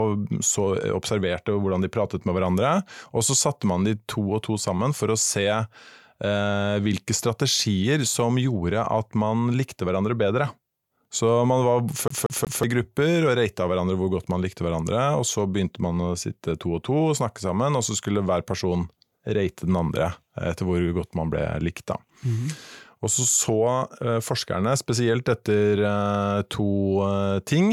og så, observerte hvordan de pratet med hverandre. Og så satte man de to og to sammen for å se eh, hvilke strategier som gjorde at man likte hverandre bedre. Så man var først i grupper og rata hverandre hvor godt man likte hverandre. Og så begynte man å sitte to og to og snakke sammen, og så skulle hver person rate den andre eh, etter hvor godt man ble likt. da. Mm -hmm. Og så så eh, forskerne spesielt etter eh, to eh, ting,